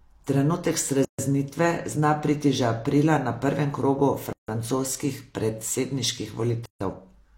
Trenutek streznitve zna priti že aprila na prvem krogu francoskih predsedniških volitev.